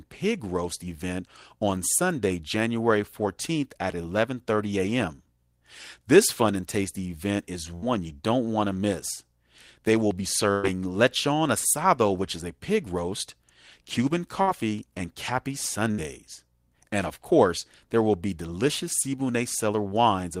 Pig Roast event on Sunday, January 14th at 11:30 a.m. This fun and tasty event is one you don't want to miss. They will be serving lechon asado, which is a pig roast, Cuban coffee, and cappy sundaes. And of course, there will be delicious Siboney cellar wines